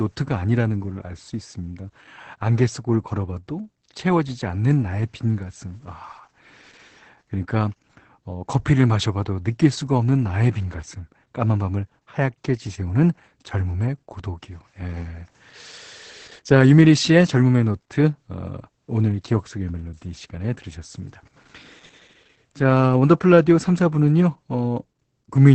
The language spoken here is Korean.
노트가 아니라는 걸 알 수 있습니다. 안개 속을 걸어봐도 채워지지 않는 나의 빈 가슴. 아, 그러니까 어, 커피를 마셔봐도 느낄 수가 없는 나의 빈 가슴. 까만 밤을 하얗게 지새우는 젊음의 고독이요. 예. 자, 유미리 씨의 젊음의 노트, 어, 오늘 기억 속의 멜로디 시간에 들으셨습니다. 자, 원더풀 라디오 3, 4부는요, 어,